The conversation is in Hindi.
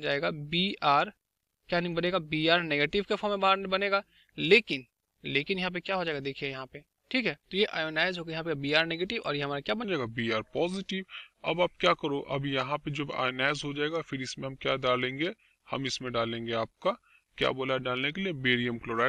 जाएगा बी आर क्या नहीं बनेगा बी आर नेगेटिव के फॉर्म में बाहर बनेगा लेकिन लेकिन यहाँ पे क्या हो जाएगा देखिए यहाँ पे ठीक है तो ये आयोनाइज हो गया यहाँ पे बी आर नेगेटिव और ये हमारा क्या बन जाएगा बी आर पॉजिटिव अब आप क्या करो अब यहाँ पे जब आयोनाइज हो जाएगा फिर इसमें हम क्या डालेंगे हम इसमें डालेंगे आपका क्या बोला डालने के लिए बेरियम क्लोराइड